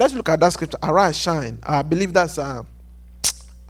Let's look at that scripture. Arise, shine. I believe that's uh,